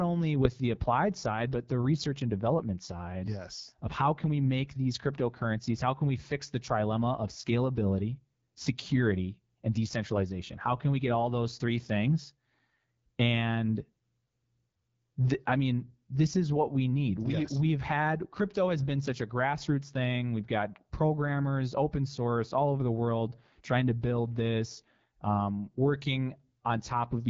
only with the applied side, but the research and development side yes. of how can we make these cryptocurrencies, how can we fix the trilemma of scalability, security, and decentralization? How can we get all those three things? And th- I mean, this is what we need. We yes. we've had crypto has been such a grassroots thing. We've got programmers, open source all over the world trying to build this um, working on top of